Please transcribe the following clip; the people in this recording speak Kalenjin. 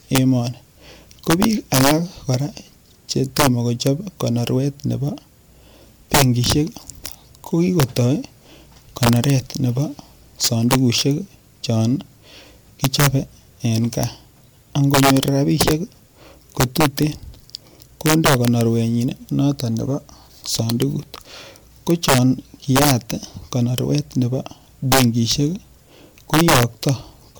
emoni ko biik alak kora chetomo kochop konorwet nebo benkishek ko kikotoi konoret nebo sandukushek chon kichopei en kaa angonyor rabishek kotutin kondoi konorwenyin noto nebo sandukut ko chon kiyaat konorwet nebo benkishek ko iyoktoi